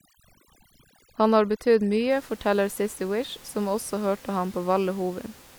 Han har betydd mye, forteller Sissy Wish, som også hørte ham på Valle Hovin.